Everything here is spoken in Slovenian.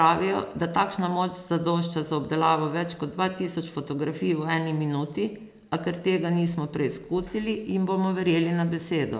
Pravijo, da takšna moč zadošča za obdelavo več kot dva tisoč fotografij v eni minuti, a ker tega nismo preizkusili, jim bomo verjeli na besedo.